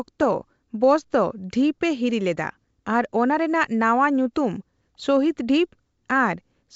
ᱚᱠᱛᱚ ᱵᱚᱥ ᱫᱚ ᱰᱷᱤᱯ ᱮ ᱦᱤᱨᱤ ᱞᱮᱫᱟ ᱟᱨ ᱚᱱᱟ ᱨᱮᱱᱟᱜ ᱱᱟᱣᱟ ᱧᱩᱛᱩᱢ 'ᱥᱚᱦᱤᱫᱼᱫᱤᱯ' ᱟᱨ